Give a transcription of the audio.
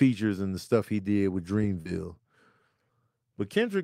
features and the stuff he did with Dreamville. But Kendrick,